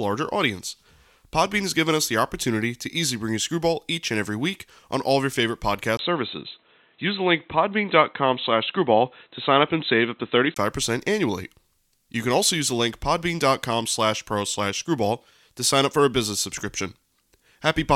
larger audience. Podbean has given us the opportunity to easily bring you Screwball each and every week on all of your favorite podcast services. Use the link podbean.com slash screwball to sign up and save up to 35% annually. You can also use the link podbean.com slash pro slash screwball to sign up for a business subscription. Happy